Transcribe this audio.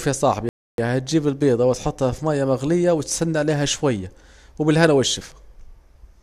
يا صاحبي هتجيب البيضة وتحطها في ميا مغلية وتنستنى عليها شوية وبالهنا والشفا